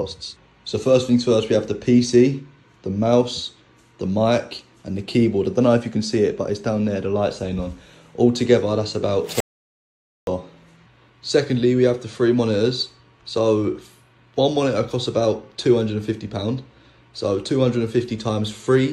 costs. So first things first, we have the PC, the mouse, the mic, and the keyboard. I don't know if you can see it, but it's down there, the light's ain't on. Altogether, that's about far. Secondly, we have the three monitors. So one monitor costs about £250. So 250 times three